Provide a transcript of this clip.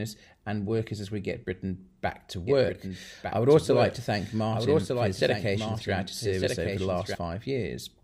and workers as we get Britain back to work. I would also like to thank Martin for his dedication throughout his service over the last five years.